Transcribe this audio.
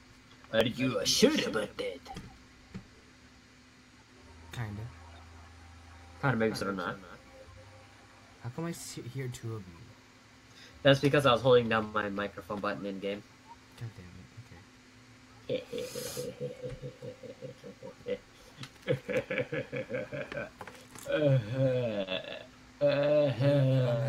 sure about that? Kinda. Kinda maybe so or not. How come I hear two of you? That's because I was holding down my microphone button in game. God damn it,